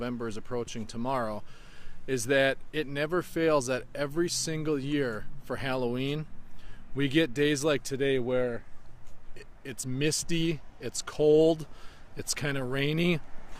November is approaching tomorrow is that it never fails that every single year for Halloween, we get days like today where it's misty, it's cold, it's kind of rainy,